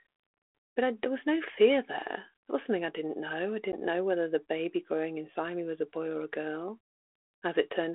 But I, there was no fear there. It was something I didn't know. I didn't know whether the baby growing inside me was a boy or a girl. As it turned